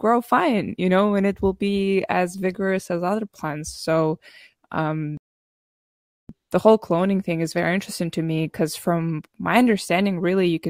grow fine, you know, and it will be as vigorous as other plants. So um, the whole cloning thing is very interesting to me because, from my understanding, really you can